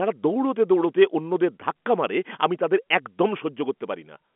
যারা দৌড়তে দৌড়তে অন্যদের ধাক্কা মারে আমি তাদের একদম সহ্য করতে পারি না!